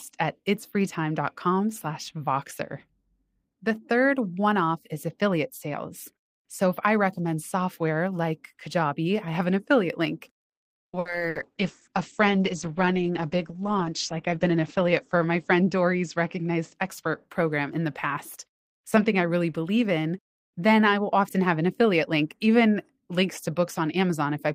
at itsfreetime.com slash Voxer. The third one-off is affiliate sales. So if I recommend software like Kajabi, I have an affiliate link. Or if a friend is running a big launch, like I've been an affiliate for my friend Dorie's recognized expert program in the past, something I really believe in, then I will often have an affiliate link. Even links to books on Amazon, if I